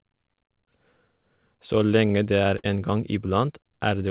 - Så lenge det er en gang iblant, er